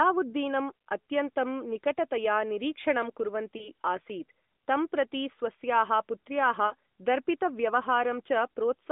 अलावुद्दीनम् अत्यन्तं निकटतया निरीक्षणं कुर्वन्ती आसीत्, तं प्रति स्वस्याः पुत्र्याः दर्पितव्यवहारं च